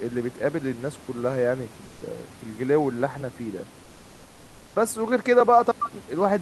اللي بتقابل الناس كلها يعني في ال... في الغلاوه اللي احنا فيه ده بس وغير كده بقى طبعا الواحد